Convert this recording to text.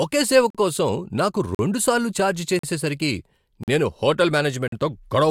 ఒకే సేవకోసం నాకు రెండు సార్లు ఛార్జ్ చేసేసరికి నేను హోటల్ మేనేజ్మెంట్తో గొడవ